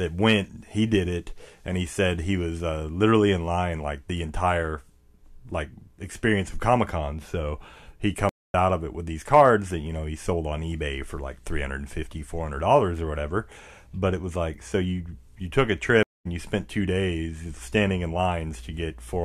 that went, he did it, and he said he was uh, literally in line like the entire like experience of Comic Con. So he comes out of it with these cards that you know he sold on eBay for like 350 400 dollars or whatever but it was like so you you took a trip and you spent two days standing in lines to get four